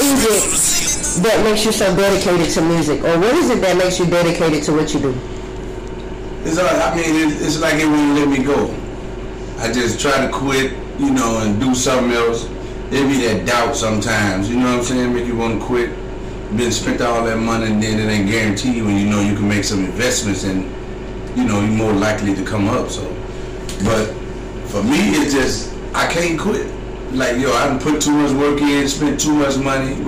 is it that makes you so dedicated to music? Or what is it that makes you dedicated to what you do? It's all, I mean, it's like it won't let me go. I just try to quit, you know, and do something else. It be that doubt sometimes, you know what I'm saying? Make you want to quit been spent all that money and then it ain't guaranteed you and you know you can make some investments and you know you're more likely to come up. So, but for me, it's just I can't quit. Like yo, I have put too much work in, spent too much money,